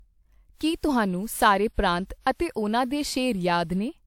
ਕੀ ਤੁਹਾਨੂੰ ਸਾਰੇ ਪ੍ਰਾਂਤ ਅਤੇ ਓਹ੍ਨਾ ਦੇ ਸ਼ੇਰ ਯਾਦ ਨੇ?